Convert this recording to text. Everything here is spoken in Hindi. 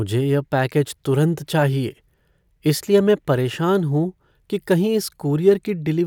मुझे यह पैकेज तुरंत चाहिए, इसलिए मैं परेशान हूँ कि कहीं इस कूरियर की डिलीवरी